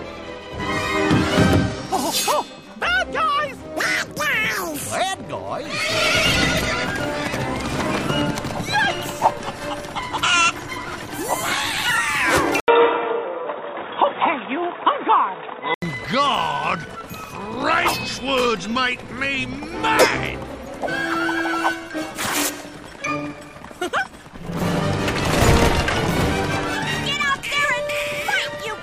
Oh, oh, bad guys! Bad guys! Bad you, on guard. On guard? Christ's words make me mad!